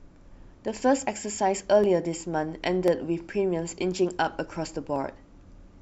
the first exercise earlier this month ended with premiums inching up across the board